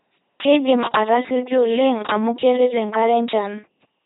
keidim ataa asioki oleng amu keret enkare enchan